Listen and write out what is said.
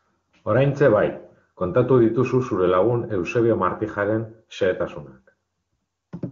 Oraintxe bai, kontatu dituzu zure lagun Eusebio Martijaren xehetasunak...